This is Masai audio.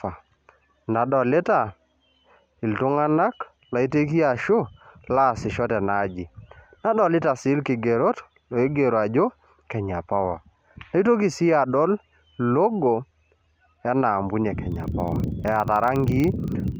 nadolta ltunganak laiteki ajo loasisho tenaaji nadolta si irkigerot oigero ajo kenya power naitoki si adol logo enaampuni eeta rangii